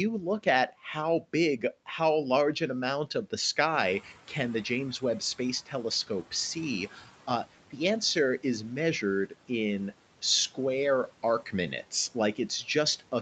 you look at how big, how large an amount of the sky can the James Webb Space Telescope see, uh, the answer is measured in square arc minutes. Like it's just a